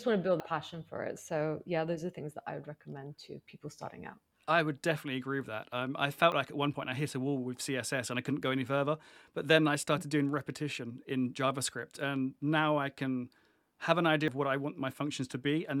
want to build that passion for it so yeah those are things that i would recommend to people starting out I would definitely agree with that. Um, I felt like at one point I hit a wall with CSS and I couldn't go any further. But then I started doing repetition in JavaScript, and now I can have an idea of what I want my functions to be and